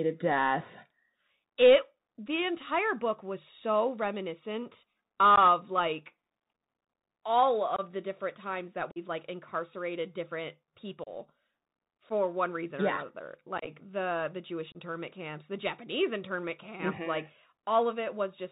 to death. It the entire book was so reminiscent of like all of the different times that we've like incarcerated different people for one reason or yeah. another. Like the the Jewish internment camps, the Japanese internment camps, mm-hmm. like all of it was just